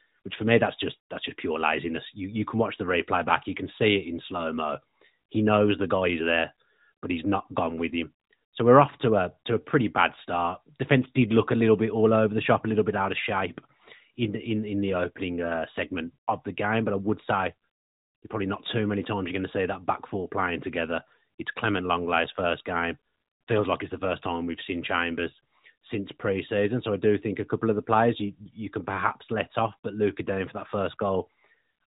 which for me that's just that's just pure laziness. You you can watch the replay back, you can see it in slow mo. He knows the guy is there, but he's not gone with him. So we're off to a to a pretty bad start. Defense did look a little bit all over the shop, a little bit out of shape in the, in in the opening uh, segment of the game. But I would say you're probably not too many times you're going to see that back four playing together. It's Clement Lenglet's first game feels like it's the first time we've seen Chambers since pre-season. So I do think a couple of the players you you can perhaps let off, but Lucas Digne for that first goal,